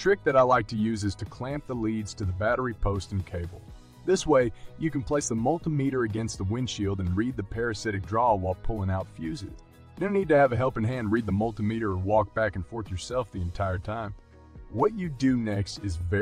trick that I like to use is to clamp the leads to the battery post and cable. This way, you can place the multimeter against the windshield and read the parasitic draw while pulling out fuses. You don't need to have a helping hand read the multimeter or walk back and forth yourself the entire time. What you do next is very